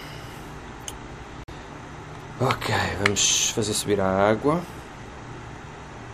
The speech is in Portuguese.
Ok, vamos fazer subir a água.